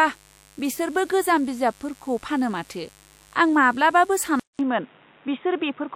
बिसोरबो गोजाम बिजाबफोरखौ फानो माथो! आं माब्लाबाबो सानाखैमोन बिसोर बेफोरखौ